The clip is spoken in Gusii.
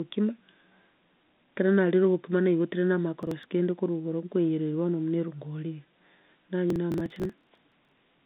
obokima. Ekero narire obokima naigotire namanya korosia kende korwa igoro koiyereria bono buna erongori iga. Nanywa na amache,